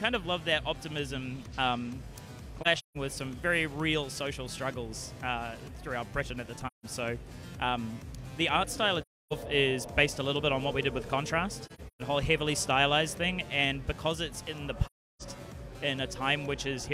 kind of loved that optimism um, clashing with some very real social struggles uh, throughout Britain at the time. So um, the art style itself is based a little bit on what we did with contrast, that whole heavily stylized thing, and because it's in the past, in a time which is